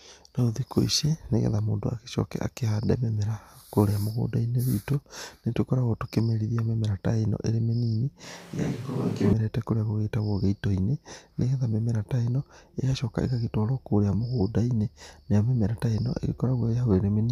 Rĩu thikũ ici nĩgetha mũndũ agĩcoke akĩhande mĩmera kũrĩa mũgũnda-inĩ gwĩtũ, nĩtũkoragwo tũkĩmerithia mĩmera ta ĩno ĩrĩ mĩnini, ĩgagĩkorwo ĩkĩmerete kũrĩa gũgĩtagwo gĩito-inĩ. Nĩgetha mĩmera ta ĩno ĩgagĩcoka ĩgagĩtwarwo kũrĩa mũgũnda-inĩ, nĩamu mĩmera ta ĩno ĩgĩkoragwo ĩrĩ